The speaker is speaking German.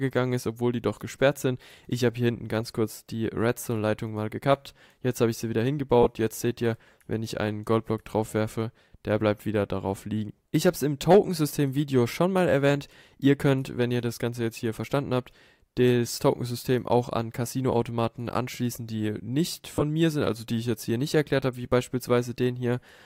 gegangen ist, obwohl die doch gesperrt sind. Ich habe hier hinten ganz kurz die Redstone-Leitung mal gekappt. Jetzt habe ich sie wieder hingebaut. Jetzt seht ihr, wenn ich einen Goldblock drauf werfe, der bleibt wieder darauf liegen. Ich habe es im Token-System-Video schon mal erwähnt. Ihr könnt, wenn ihr das Ganze jetzt hier verstanden habt, das Token-System auch an Casino-Automaten anschließen, die nicht von mir sind, also die ich jetzt hier nicht erklärt habe, wie beispielsweise den hier.